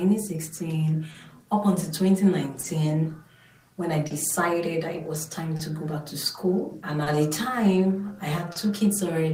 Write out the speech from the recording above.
2016 up until 2019 when I decided that it was time to go back to school. And at the time, I had two kids already